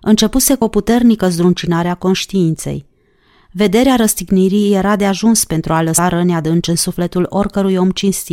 începuse cu o puternică zdruncinare a conștiinței. Vederea răstignirii era de ajuns pentru a lăsa răni adânci în sufletul oricărui om cinstit.